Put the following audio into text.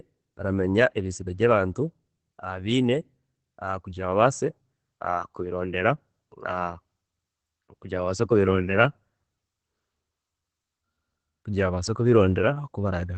baramanya ebizibu ebi abantu biine kugira ngu babaase kubirondera, kugira ngu babaase kubirondera kugira ngu babaase kubirondera kugira ngu babaase kubirondera